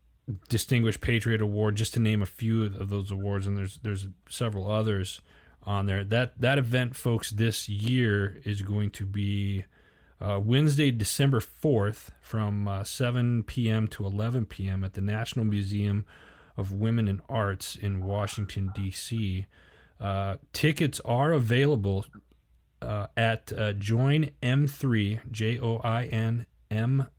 distinguished Patriot Award, just to name a few of those awards, and there's there's several others on there. That that event, folks, this year is going to be uh, Wednesday, December 4th, from uh, 7 p.m. to 11 p.m. at the National Museum of Women and Arts in Washington, D.C. Uh, tickets are available uh, at uh, join m3, J O I N M